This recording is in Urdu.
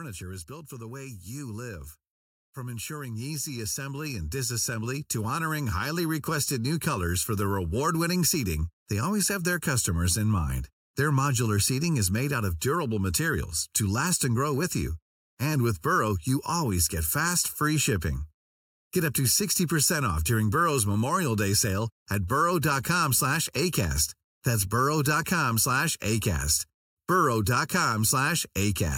furniture way you live from insuring growth you and with per